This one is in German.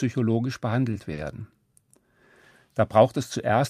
psychologisch behandelt werden. Da braucht es zuerst